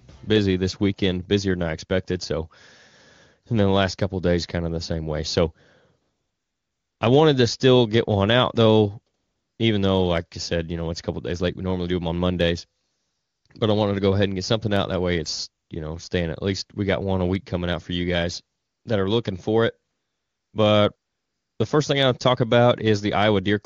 busy this weekend, busier than I expected. So, and then the last couple days, kind of the same way. So, I wanted to still get one out though, even though, like I said, you know, it's a couple days late. We normally do them on Mondays, but I wanted to go ahead and get something out. That way, it's you know staying at least we got one a week coming out for you guys that are looking for it. But the first thing I'll talk about is the Iowa Deer